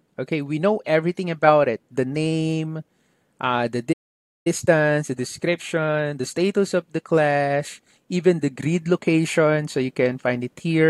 Okay, we know everything about it. The name, uh, the distance, the description, the status of the clash, even the grid location. So you can find it here.